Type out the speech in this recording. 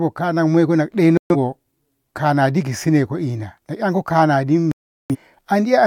sabokana moiki ɗenon go kanadi kisine ko ina, nako iko kanadinni andi are